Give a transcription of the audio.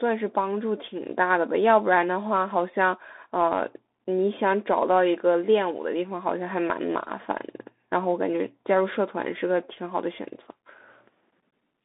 算是帮助挺大的吧。要不然的话，好像呃，你想找到一个练舞的地方，好像还蛮麻烦的。然后我感觉加入社团是个挺好的选择。